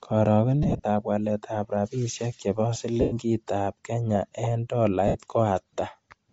Karogenetap waletap rabisyek che po silingiitap kenya eng' tolait ko ata